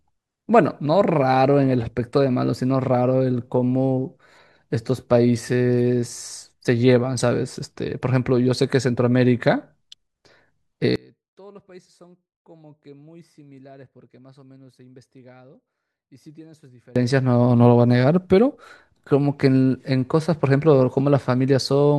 bueno, no raro en el aspecto de malo, sino raro el cómo estos países se llevan, ¿sabes? Este, por ejemplo, yo sé que Centroamérica eh, todos los países son como que muy similares porque más o menos he investigado y sí tienen sus diferencias, no, no lo voy a negar, pero como que en, en cosas, por ejemplo, cómo las familias son